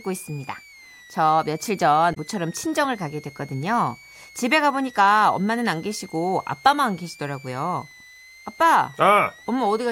듣고 있습니다. 저 며칠 전 모처럼 친정을 가게 됐거든요. 집에 가보니까 엄마는 안 계시고 아빠만 계시더라고요. 아빠. 아. 엄마 어디